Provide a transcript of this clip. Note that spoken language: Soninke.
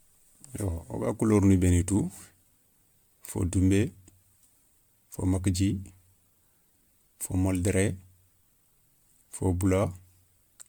Yo wo ga couleur ni bénou tou, fo dounbé, fo maka dji, fo molé déré, fo boula,